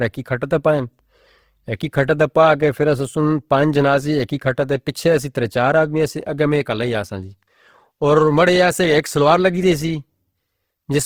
ہے۔ کی کھٹتا پائیں۔ ایک ہی کھٹتا پا کے پھر اس سن پانچ جنازے ایک ہی کھٹتے پچھے اس تری چار آگمی ہیں۔ اگے میں ایک اللہ ہی آساں جی۔ اور مرے آساں ایک سلوار لگی تے سی۔